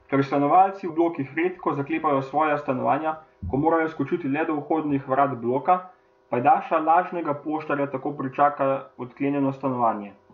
Ker stanovalci blokih redko zaklepajo svoja stanovanja, ko morajo skočiti le do vhodnih vrat bloka, pajdaša lažnega poštarja tako pričaka odklenjeno stanovanje.